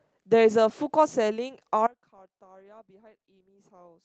there is a food court selling Air